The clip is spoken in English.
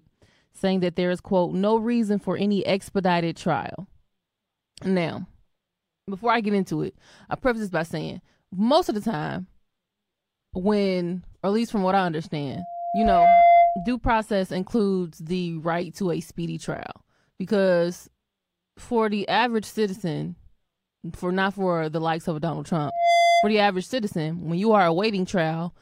saying that there is, quote, no reason for any expedited trial. Now, before I get into it, I preface this by saying most of the time, when, or at least from what I understand, you know, due process includes the right to a speedy trial because for the average citizen, for not for the likes of Donald Trump, for the average citizen, when you are awaiting trial,